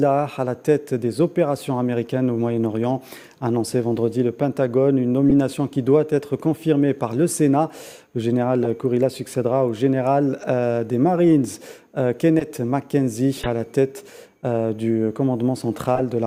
à la tête des opérations américaines au Moyen-Orient. Annoncé vendredi le Pentagone, une nomination qui doit être confirmée par le Sénat. Le général Kurila succédera au général euh, des Marines, euh, Kenneth McKenzie, à la tête euh, du commandement central de